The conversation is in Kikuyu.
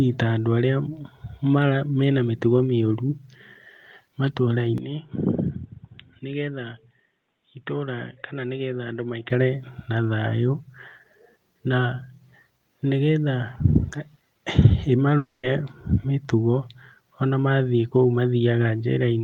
andũ arĩa mena mĩtugo mĩũru, matũũra-inĩ, nĩgetha itũũra kana nĩgetha andũ maikare na thayũ, na nĩgetha ĩmarũnge mĩtugo ona mathiĩ kũu mathiaga njera-inĩ.